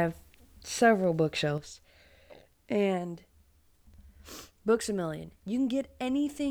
have several bookshelves. And Books a Million. You can get anything